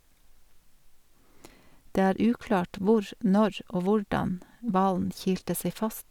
Det er uklart hvor, når og hvordan hvalen kilte seg fast